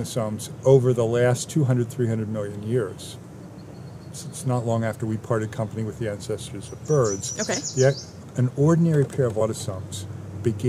chromosomes over the last 200, 300 million years. It's not long after we parted company with the ancestors of birds. Okay. Yet an ordinary pair of autosomes